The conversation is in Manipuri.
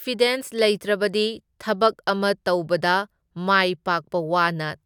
ꯀꯟꯐꯤꯗꯦꯟꯁ ꯂꯩꯇ꯭ꯔꯕꯗꯤ ꯊꯕꯛ ꯑꯃ ꯇꯧꯕꯗ ꯃꯥꯏ ꯄꯥꯛꯄ ꯋꯥꯅ